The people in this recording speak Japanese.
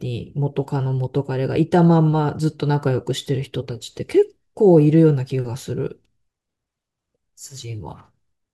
に元カノ元彼がいたまんまずっと仲良くしてる人たちって結構いるような気がする、主人は。